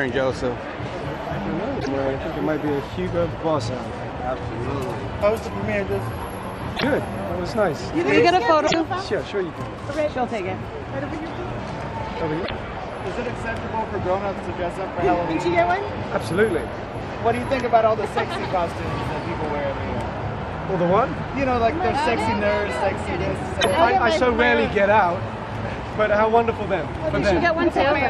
Joseph? I don't know I'm wearing. I think it might be a Hugo Boss outfit. Absolutely. How was the premiere, Joseph? good. It was nice. You Can we get a photo you? Sure, sure you can. Okay. She'll take it. Right over here. Is it acceptable for grown-ups to dress up for Halloween? Did you get one? Absolutely. What do you think about all the sexy costumes that people wear every year? Uh, or the one, You know, like they're sexy nerds, sexy this, I, I, so rarely get out, but how wonderful then. Well, you get one too. Yeah.